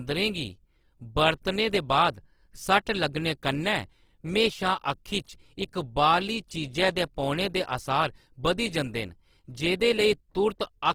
गी बरतने दे बाद सट्ट लग्गने कन्नै म्हेशां अक्खी च इक बाह्‌रली चीजै दे पौने दे असार बधी जंदे न, जेह्‌दे लेई तुर्त